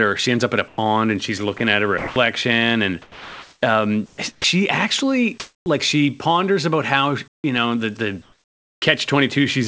her. She ends up at a pond and she's looking at her reflection. And um, she actually, like, she ponders about how, you know, the, the, catch 22 she's